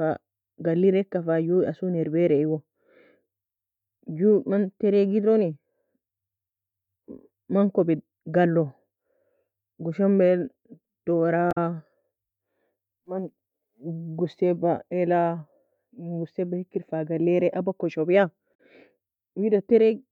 fa galireka fa ju asoon erbaerie igo, Ju man tereaga ederoni man kobid galo, goshambael tora, man gussaebe eloa, gussaebe hikir fa galare? Aba koshobya? Wida tereaga